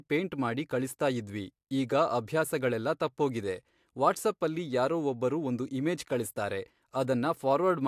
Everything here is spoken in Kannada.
ಪೇಂಟ್ ಮಾಡಿ ಕಳಿಸ್ತಾಯಿದ್ವಿ ಈಗ ಅಭ್ಯಾಸಗಳೆಲ್ಲ ತಪ್ಪೋಗಿದೆ ವಾಟ್ಸಪ್ಪಲ್ಲಿ ಯಾರೋ ಒಬ್ಬರು ಒಂದು ಇಮೇಜ್ ಕಳಿಸ್ತಾರೆ ಅದನ್ನ ಫಾರ್ವರ್ಡ್